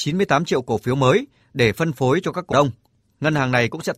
triệu cổ phiếu mới để phân phối cho các cổ đông. Ngân hàng này cũng sẽ